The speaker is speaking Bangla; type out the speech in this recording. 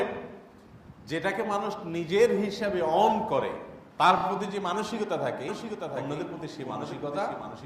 যেটাকে মানুষ নিজের হিসাবে অন করে তার প্রতি যে মানসিকতা থাকে অন্যদের প্রতি সেই মানসিকতা